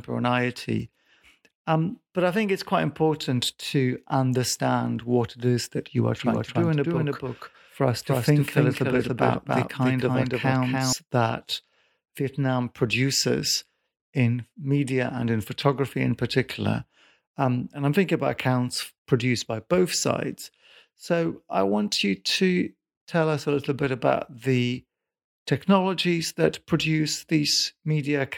contemporaneity. Um, but I think it's quite important to understand what it is that you are trying to do in a book for us to think a little bit about the kind of accounts that Vietnam produces in media and in photography in particular. Um, and I'm thinking about accounts produced by both sides. So I want you to tell us a little bit about the technologies that produce these media